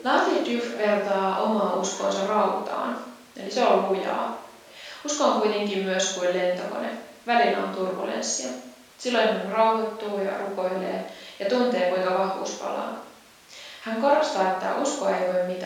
Latyrdjyf vertaa omaa uskonsa rautaan, eli se on lujaa. Usko on kuitenkin myös kuin lentokone. Välillä on turbulenssia. Silloin hän rauhoittuu ja rukoilee ja tuntee, kuinka vahvuus palaa. Hän korostaa, että uskoa ei voi mitata,